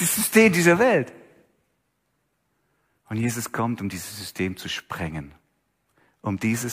das System dieser Welt. Und Jesus kommt, um dieses System zu sprengen. Um dieses